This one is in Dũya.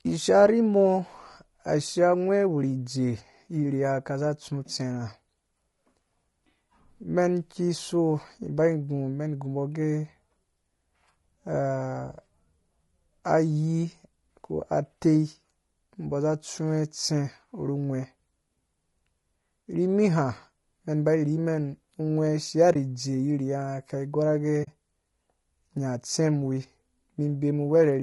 Ishaa rimi ashiya ungwe wuri ijee yiriye nga kaza tsu tɛnga mɛn kiso ba nggu mɛn nggu mbɔ gɛ ayii ko atei mbɔ za tsuwe tsɛ ru ngwɛ ri miha mɛ ba ri mɛn ungwe shia ri ijee yiriye nga kai gɔrr agɛ nyã tsɛm uwir mi mbemu wɛrɛ